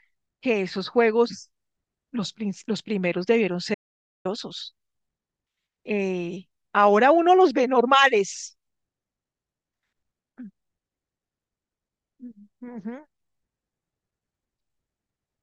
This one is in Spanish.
que esos juegos, los, prin- los primeros debieron ser maravillosos. Eh, ahora uno los ve normales. Ujú.